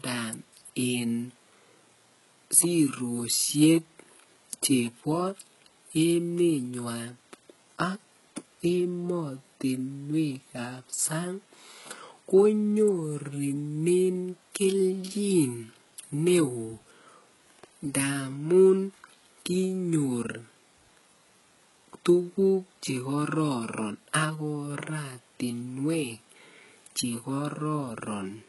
en siroshek chebo emenywan ak emotinwekab sang konyorunen kelchin neoo ndamun kinyor tukuk chekororon ak oratinwek chekororon